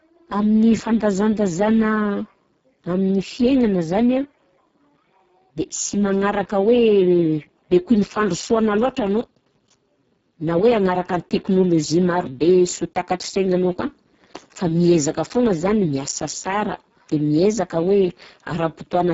Amin'ny fandazandazana amin'ny fiaignagna zany an de sy magnaraka hoe baikoin'ny fandrosoagna loàtra anao, na hoe agnaraka ny teknaolozia marobe sy ho takatra saignanao ka fa miezaka foana zany miasa sara de miezaka hoe ara-potoagna